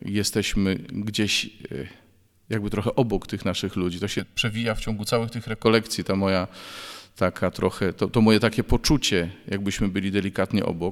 jesteśmy gdzieś e, jakby trochę obok tych naszych ludzi. To się przewija w ciągu całych tych rekolekcji, ta moja taka trochę, to, to moje takie poczucie, jakbyśmy byli delikatnie obok.